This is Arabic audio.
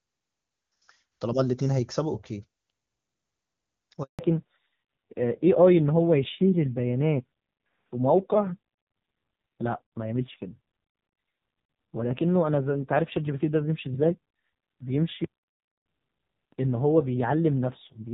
طالما الاتنين هيكسبوا اوكي ولكن اي اي ان هو يشير البيانات في موقع لا ما يعملش كده ولكنه انا زي انت عارف شات جي بي تي ده بيمشي ازاي بيمشي ان هو بيعلم نفسه